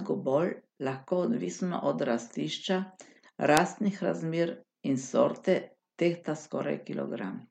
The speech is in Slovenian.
gomolj lahko odvisno od rastišča, rastnih razmer in sorte tehta skoraj kilogram.